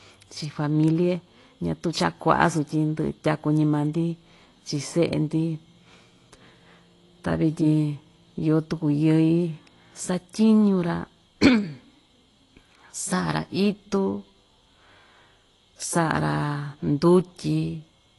chiꞌin familie ñatuu cha‑kuaꞌa sutyi ndɨꞌɨ tyaku‑ñi maa‑ndi chiꞌin seꞌe‑ndi, ta vityin iyo tuku yɨi satyiñu‑ra saꞌa‑ra itu saꞌa‑ra ndutyi